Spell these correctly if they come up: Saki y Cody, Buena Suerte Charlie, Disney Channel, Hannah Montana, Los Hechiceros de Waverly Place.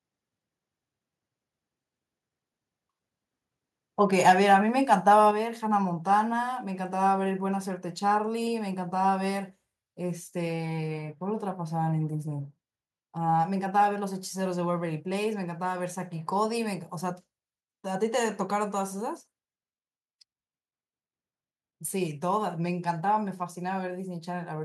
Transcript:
Ok, a ver, a mí me encantaba ver Hannah Montana, me encantaba ver Buena Suerte Charlie, me encantaba ver, este, ¿cuál otra pasaban en Disney? Ah, me encantaba ver Los Hechiceros de Waverly Place, me encantaba ver Saki y Cody, me enc- o sea, ¿a ti te tocaron todas esas? Sí, todas, me encantaba, me fascinaba ver Disney Channel, a ver